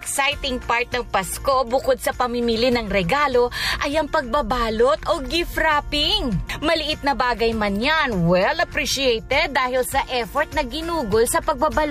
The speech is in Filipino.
exciting part ng Pasko bukod sa pamimili ng regalo ay ang pagbabalot o gift wrapping. Maliit na bagay man yan, well appreciated dahil sa effort na ginugol sa pagbabalot